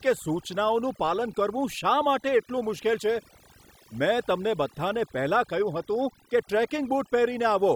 કે સૂચનાઓનું પાલન કરવું શા માટે એટલું મુશ્કેલ છે. મેં તમને બધાને પહેલાં કહ્યું હતું કે ટ્રેકિંગ બૂટ પહેરીને આવો.